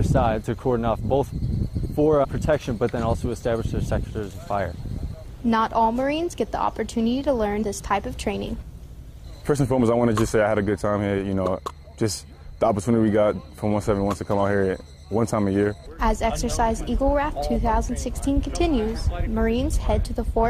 side to cordon off both for protection, but then also establish their sectors of fire. Not all Marines get the opportunity to learn this type of training. First and foremost, I want to just say I had a good time here. You know, just the opportunity we got from 171 to come out here one time a year. As Exercise Eagle Wrath 2016 continues, Marines head to the forest